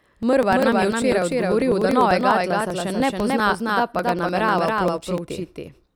Mrvar nam je včeraj odgovoril, da novega atlasa še ne pozna, da pa ga namerava proučiti.